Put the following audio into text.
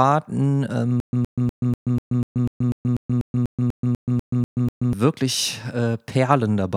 verraten ähm, wirklich äh, Perlen